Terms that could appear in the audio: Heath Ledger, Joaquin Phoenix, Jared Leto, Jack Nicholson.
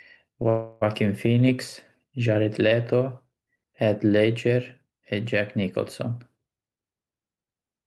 Joaquin Phoenix, Jared Leto, Heath Ledger e Jack Nicholson.